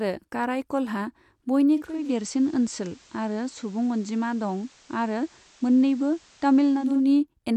आरो काराईकलहा बयनिख्रुइ देरसिन ओनसोल आरो सुबुं अनजिमा दं आरो मोन्नैबो तमिलनाडुनि